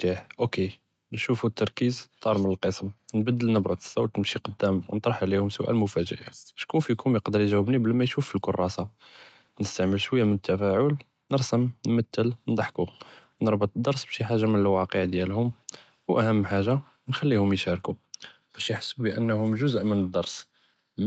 אוקי נשופו אתלתרכז כתר מן אלכיסם, נבדל נברה אלסוט, נמשי קדאם ונצרח עליהם שׁואל מופאג׳א, שׁכון פיכום יקדאר יג׳אוובני בלא מיישוף פלקראסה, נסתעמל שׁוייא מן אלתפעול, נרסם, נמתל, נضحקו, נרבט אלדרס בשי חאג׳ה מן אלוואקיע דיאלهم, ואלחשום חאג׳ה, نخליهم יושראקו باش יחסו בבאנם ז׳וז מן אלדרס,